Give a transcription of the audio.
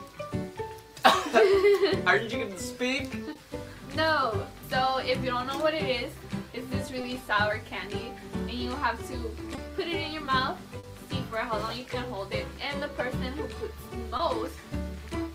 Aren't you gonna speak? No. So if you don't know what it is, it's this really sour candy, and you have to put it in your mouth, see for how long you can hold it, and the person who puts most,